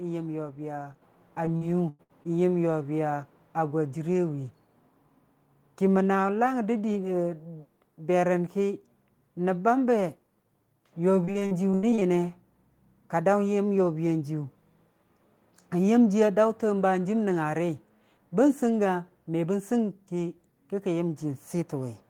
n'yam yobiya nyuiiyu, n'yəm yobiya gwa jɨre we, kəmən naawʊa langngər də bii- a berən ki, nəb bam be yobiyan yiiyu nən nyəne? ka daʊ yəm yobiyan jiiyu, n'yəm jiiya daʊtən wʊ hanjiim nəng- ngari, bən sɨng ga me bən sɨng ki, ki kən yəm jiin sitən wi,